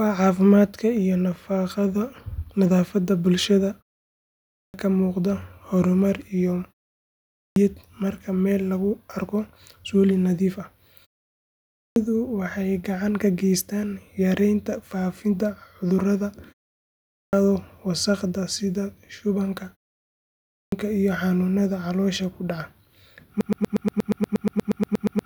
ah caafimaadka iyo nadaafadda bulshada ka muuqda horumar iyo mas’uuliyad marka meel lagu arko suuli nadiif ah. Suuliyadu waxay gacan ka geysataa yareynta faafidda cudurrada qaado wasakhda sida shubanka, iyo xanuunada caloosha ku dhaca.